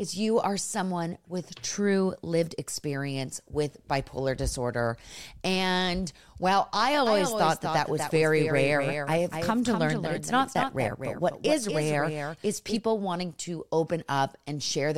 is you are someone with true lived experience with bipolar disorder. And while I always thought that that was very rare, I have come to learn that it's not that rare. But what is rare is people wanting to open up and share